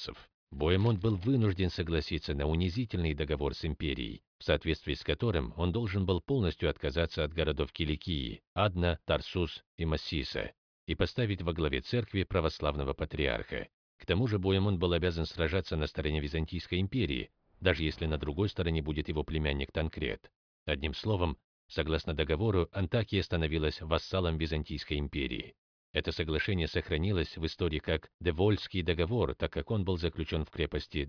шансов. Боемонт был вынужден согласиться на унизительный договор с империей, в соответствии с которым он должен был полностью отказаться от городов Киликии, Адна, Тарсус и Массиса и поставить во главе церкви православного патриарха. К тому же Боемонт был обязан сражаться на стороне Византийской империи, даже если на другой стороне будет его племянник Танкрет. Одним словом, Согласно договору, Антакия становилась вассалом Византийской империи. Это соглашение сохранилось в истории как Девольский договор, так как он был заключен в крепости